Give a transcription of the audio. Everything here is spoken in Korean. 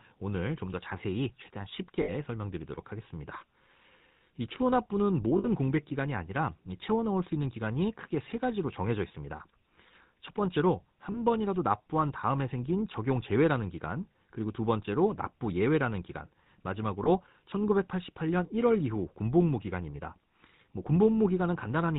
오늘 좀 더 자세히 최대한 쉽게 설명드리도록 하겠습니다. 이 추후납부는 모든 공백 기간이 아니라 채워넣을 수 있는 기간이 크게 세 가지로 정해져 있습니다. 첫 번째로 한 번이라도 납부한 다음에 생긴 적용 제외라는 기간, 그리고 두 번째로 납부 예외라는 기간, 마지막으로 1988년 1월 이후 군복무 기간입니다. 뭐 군복무 기간은 간단하니까